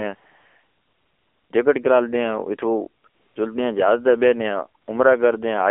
ہیں جپٹ کرال دینے ہیں اتھو جڑ دینے ہیں جاز دے بینے ہیں عمرہ کردے ہیں آج